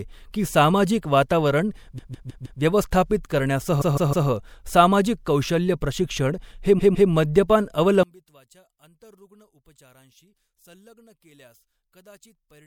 की सामाजिक वातावरण व्यवस्थापित करण्यासह, सामाजिक कौशल्य प्रशिक्षण हे मद्यपान अवलंबित्वाच्या आंतररुग्ण उपचारांशी संलग्न केल्यास कदाचित